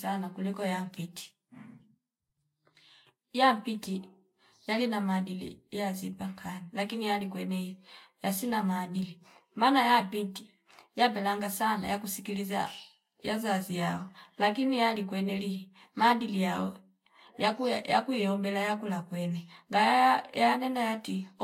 sana kuliko yampiti. Yampiti yali na maadili yazipa kani lakini ali kweneli yasi na maadili maana yampiti yapelanga sana ya kusikiliza yazazi yao lakini ali kweneli maaadili yao yakuya yakuyombela yakula kwene ngayaya yanena yati